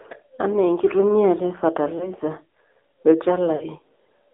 anaa enkitumiata e e fertilizer, ilchalai